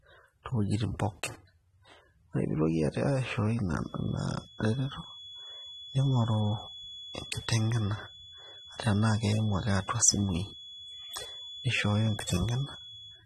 toowuejitin pookin ore piitoki aate aishoi ina naa retoto ning'oru enkiteng'ena tenaa keimu ake atua isimui nishooyo enkiteng'ena